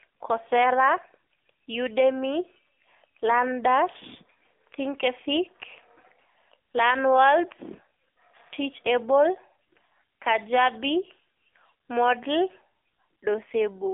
coursera, udemy, learn dash, think fic, learnworlds, teachable, kajabi, moodle, dosebo.